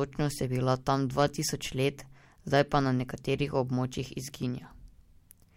navzočnost je bila tam dva tisoč let, zdaj pa na nekaterih območjih izginja.